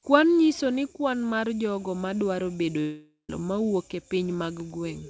Kwan nyiso ni kwan mar jogo ma dwaro bedo ma wuok e piny mag gweng',